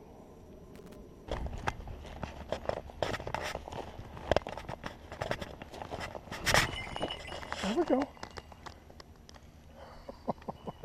There we go.